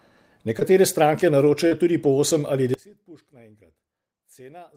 Nekatere stranke naročajo tudi po osem ali